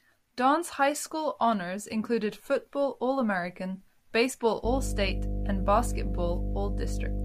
Don's high school honors included football All-American, baseball All-State and basketball All-District.